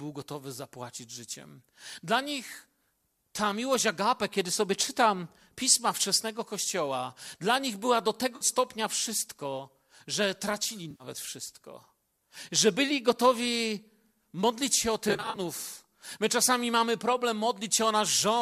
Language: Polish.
był gotowy zapłacić życiem. Dla nich ta miłość agape, kiedy sobie czytam pisma wczesnego Kościoła, dla nich była do tego stopnia wszystko, że tracili nawet wszystko. Że byli gotowi modlić się o tyranów. My czasami mamy problem modlić się o nasz rząd,